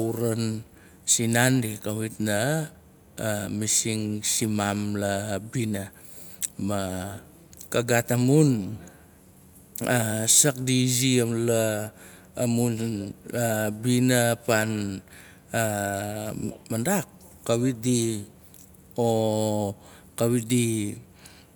uran sin naandi kawit na masing simam la bina. Ma ka gaat amun sak di izi la amun bina apan mandak. kawit di